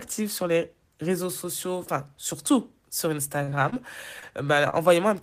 active sur les réseaux sociaux, enfin surtout sur Instagram. Euh, bah, envoyez-moi un